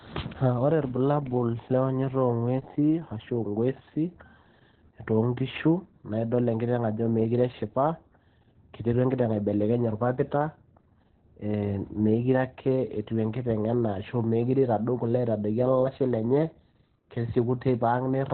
aa ore irbulabul leonyoto oong'uesi ashu ingosi toonkishu naa idol enkiteng ajo meekire eshipa iterua enkiteng aibelekeny orpapita ee meekire ake etiu enkiteng enaa ashu meekire itadou kule aitadoiki olashe lenye kesieku teipa ang neirrag